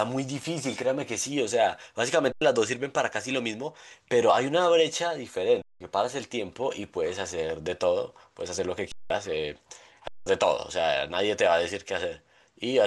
muy difícil, créame que sí. O sea, básicamente las dos sirven para casi lo mismo, pero hay una brecha diferente, porque paras el tiempo y puedes hacer de todo, puedes hacer lo que quieras, eh, de todo, o sea, nadie te va a decir qué hacer. Y